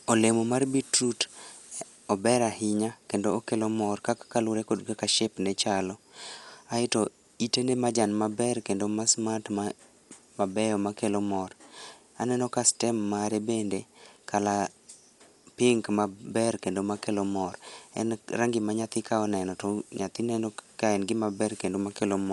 Olemo mar beet root, ober ahinya kendo okelo mor kaluore kod kaka shape ne chalo, aeto itene majan maber kendo masmart mabeyo makelo mor, aneno ka stem mare bende colour pink maber kendo makelo mor, en rangi ma nyathi ka oneno to nyathi neno ka en gimaber kendo makelo